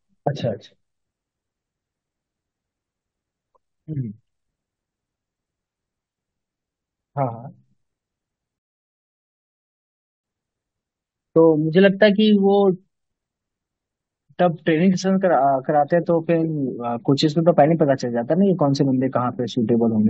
अच्छा अच्छा हम्म, हाँ हाँ तो मुझे लगता है कि वो तब ट्रेनिंग सेशन करा, कराते हैं तो फिर कोचेस में तो पहले ही पता चल जाता है ना कि कौन से बंदे कहाँ पे सूटेबल होने